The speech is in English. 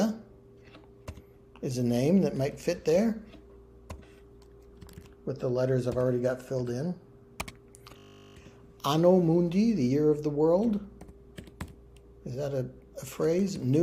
is a name that might fit there with the letters I've already got filled in. Anno Mundi, the year of the world. Is that a, a phrase?